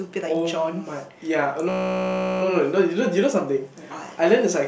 oh my ya uh no no no you know do you know something I learn the